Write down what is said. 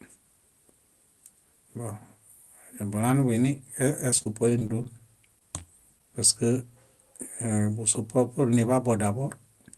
bõ bulaniḃiniesupo éndon parsk busupo pur niḃabo,